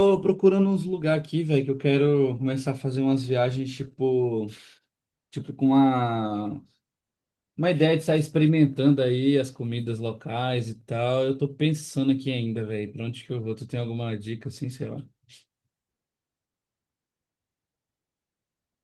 tô procurando uns lugares aqui, velho, que eu quero começar a fazer umas viagens, tipo, tipo com uma, uma ideia de sair experimentando aí as comidas locais e tal. Eu tô pensando aqui ainda, velho, pra onde que eu vou? Tu tem alguma dica, assim, sei lá?